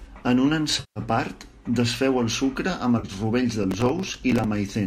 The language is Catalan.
En un ansat a part, desfeu el sucre amb els rovells dels ous i la Maizena.